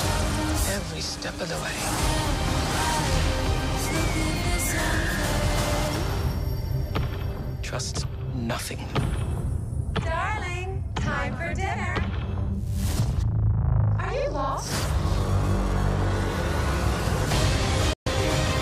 every step of the way. Trust nothing. Darling, time for dinner. Are you lost?